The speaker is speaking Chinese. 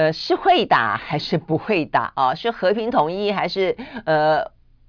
呃，是会打还是不会打啊？是和平统一还是呃